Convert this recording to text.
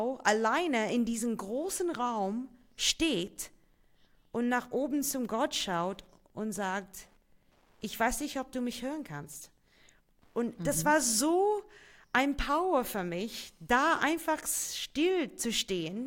alleine in diesem großen Raum steht und nach oben zum Gott schaut und sagt, ich weiß nicht, ob du mich hören kannst. Und mhm. das war so ein Power für mich, da einfach still zu stehen,